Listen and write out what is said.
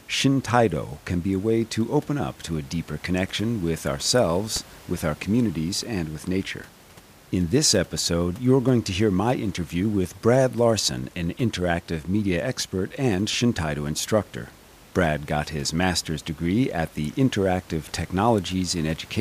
Shintaido can be a way to open up to a deeper connection with ourselves, with our communities, and with nature. In this episode, you're going to hear my interview with Brad Larson, an interactive media expert and Shintaido instructor. Brad got his master's degree at the Interactive Technologies in Education